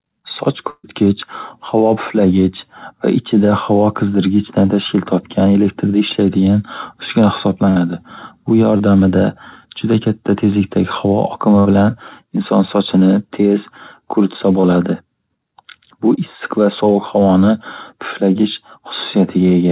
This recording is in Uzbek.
Soch quritgich, havo puflagich va ichida havo qizdirgichdan tashkil topgan elektrda ishlaydigan uskuna hisoblanadi, bu yordamida juda katta tezlikdagi havo oqimi bilan inson sochini tez quritsa boʻladi. Bu issiq va sovuq havoni piflagish xususiyatiga